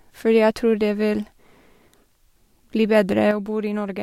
Fordi jeg tror det vil bli bedre å bor i Norge.